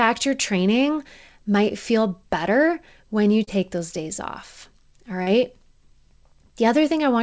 fact, your training might feel better when you take those days off. All right. The other thing I want